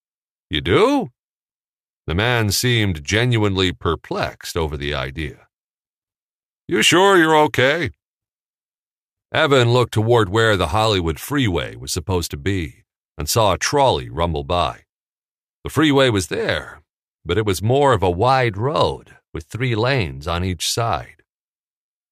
You do? The man seemed genuinely perplexed over the idea. You sure you're okay? Evan looked toward where the Hollywood freeway was supposed to be and saw a trolley rumble by. The freeway was there, but it was more of a wide road with three lanes on each side.